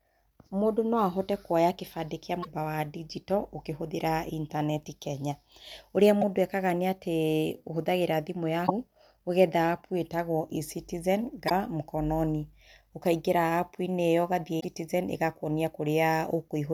Mũndũ no ahote kũoya kĩbandĩ kĩa mũthemba wa digital ũkĩhũthĩra intaneti Kenya. Ũrĩa mũndũ ekaga nĩ atĩ, ũhũthagĩra thimũ yaku, ũgetha apu ĩtagwo eCitizen Gava Mkononi. Ũkaingĩra apu-inĩ ĩyo ũgathiĩ eCitizen, ĩgakũonia kũrĩa ũkũihũrĩria